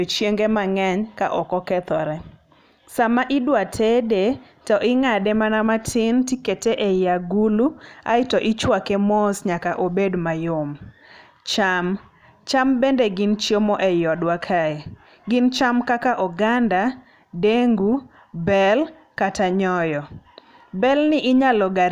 odiechienge mangény ka ok okethore. Sama idwa tede, to ingáde mana tin to ikete ei agulu aeto ichwake mos nyaka obed mayom. Cham. Cham bende gin chiemo ei odwa kae. Gin chama kaka oganda, dengu, bel, kata nyoyo. Bel ni inyalo ga